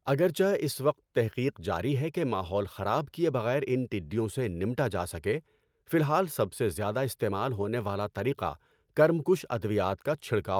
اگرچہ اس وقت تحقیق جاری ہے کہ ماحول خراب کیے بغیر ان ٹڈّیوں سے نمٹا جا سکے، فی الحال سب سے زیادہ استعمال ہونے والا طریقہ کرم کُش ادویات کا چھڑکاؤ